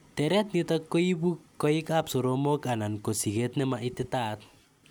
tereet nitok koibu koik ap soromok anan ko sigeet nema ititaat.